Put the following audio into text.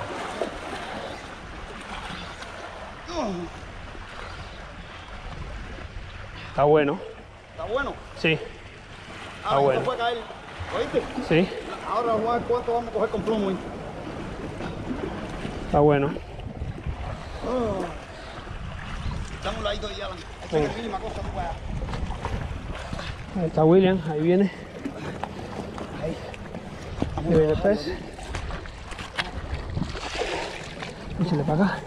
Está bueno. ¿Está bueno? Sí. Ah, Está bueno. a caer. ¿Oíste? Sí. Ahora vamos a cuánto vamos a coger con plomo. Está bueno. Oh. Estamos ladito de allá. Esta es mínima cosa tú para Ahí está William, ahí viene. Ahí, ahí viene el pez. Échale para acá.